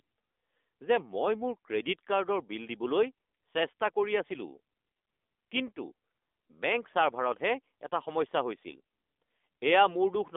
যে মই মোৰ ক্ৰেডিট কাৰ্ডৰ বিল দিবলৈ চেষ্টা কৰি আছিলোঁ কিন্তু বেংক ছাৰ্ভাৰতহে এটা সমস্যা হৈছিল। এয়া মোৰ দোষ